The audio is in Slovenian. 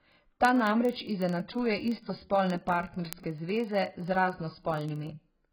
Ta namreč izenačuje istospolne partnerske zveze z raznospolnimi.